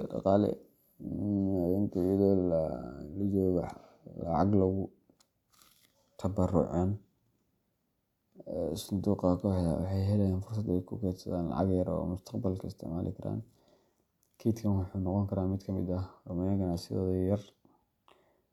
dhaqaale ee haweenka. Iyadoo ay haweenku si joogto ah lacag ugu tabarucayaan sanduuqa kooxda, waxay helayaan fursad ay ku kaydsadaan lacag yar oo ay mustaqbalka isticmaali karaan. Kaydkan wuxuu noqon karaa mid ay ku horumariyaan ganacsiyadooda yaryar,